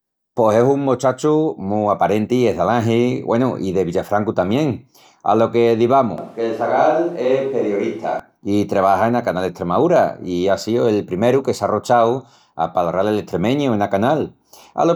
Pos es un mochachu mu aparenti i es d'Alangi, güenu, i de Villafrancu tamién. Alo que divamus, que'l zagal es pediorista i trebaja ena Canal Estremaúra i á síu el primeru que s'arrochau a palral el estremeñu ena Canal. Alo